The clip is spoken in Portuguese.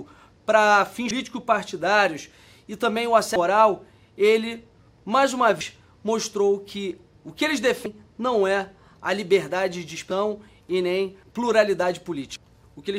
para fins político-partidários e também o assédio moral, ele mais uma vez mostrou que o que eles defendem não é a liberdade de expressão e nem pluralidade política. O que eles